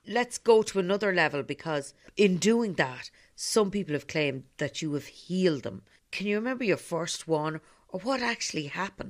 Let's go to another level because in doing that, some people have claimed that you have healed them. Can you remember your first one or what actually happened?